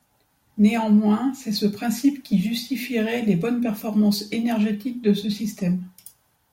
Néanmoins, c'est ce principe qui justifierait les bonnes performances énergétiques de ce système.